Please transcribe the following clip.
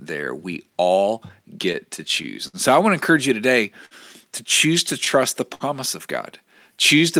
there? We all get to choose. And so I want to encourage you today to choose to trust the promise of God. Choose to